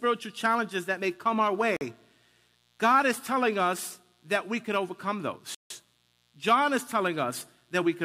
spiritual challenges that may come our way? God is telling us that we can overcome those. John is telling us that we can